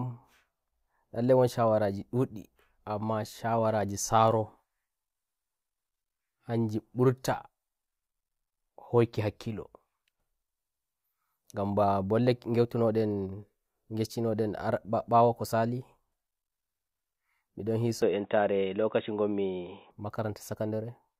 amlallai won shawaraji nduddiamma shawaraji sarohanji mburtahoiki hakkilongan ba bolle ngeutu no ndogenshshi no ndon mbawo ko salimi ndon hiso entarelokaci ngomi makaranta secondarymi